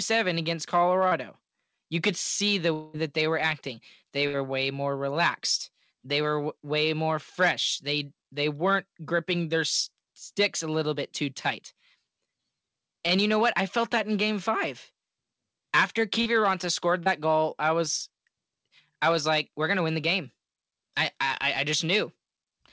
seven against Colorado. You could see the that they were acting. They were way more relaxed. They were w- way more fresh. They they weren't gripping their s- sticks a little bit too tight. And you know what? I felt that in game 5. After Kiviranta scored that goal, I was I was like, we're going to win the game. I, I I just knew.